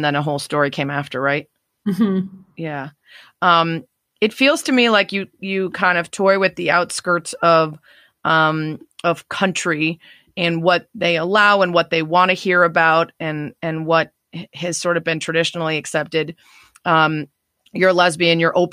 then a whole story came after, right? Mm-hmm. Yeah. Um, it feels to me like you you kind of toy with the outskirts of um, of country and what they allow and what they want to hear about and and what has sort of been traditionally accepted um, you're a lesbian, you're open